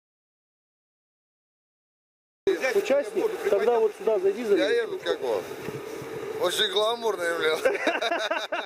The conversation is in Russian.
взять, участник? Тогда вот сюда зайди, зайди. Я еду как вас. Очень гламурный, бля.